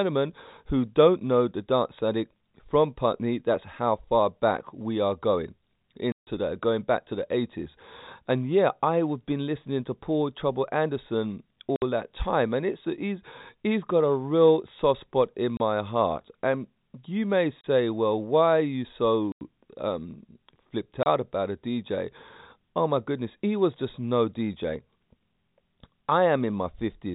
gentlemen, who don't know the Dance Attic, from Putney, that's how far back we are going into that, going back to the 80s. And yeah, I would been listening to Paul Trouble Anderson all that time, and it's he's he's got a real soft spot in my heart. And you may say, well, why are you so um, flipped out about a DJ? Oh my goodness, he was just no DJ. I am in my 50s